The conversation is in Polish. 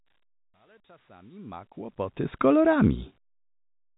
ale czasami ma kłopoty z kolorami.